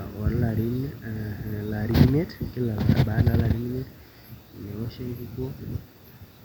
imiet, neoshi enkukuo